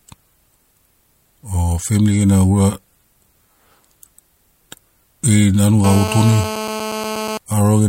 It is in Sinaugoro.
o femili gena ura geri nanu ga gutuni haroro